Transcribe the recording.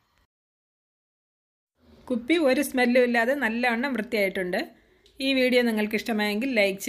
കുപ്പി ഒരു സ്മെല്ലും ഇല്ലാതെ നല്ലവണ്ണം വൃത്തിയായിട്ടുണ്ട് ഈ വീഡിയോ നിങ്ങൾക്ക് ഇഷ്ടമായെങ്കിൽ ലൈക്ക്